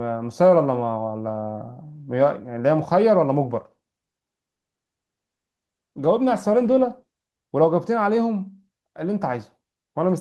م- مسير ولا م... ولا م- يعني لا مخير ولا مجبر جاوبنا على السؤالين دول ولو جاوبتنا عليهم اللي انت عايزه وانا